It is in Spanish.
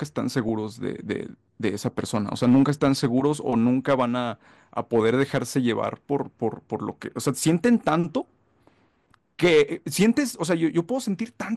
están seguros de, de, de esa persona, o sea, nunca están seguros o nunca van a, a poder dejarse llevar por, por, por lo que, o sea, sienten tanto. que eh, sientes, o sea, yo, yo puedo sentir tanto,